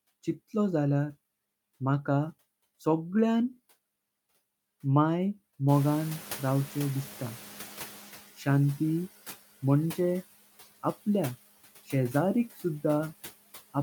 चितलो जल्यार माका सगळ्यांनी मायी मोगान रावचे दिसता। शांती मोंचें आपल्या शेजारीक सुधां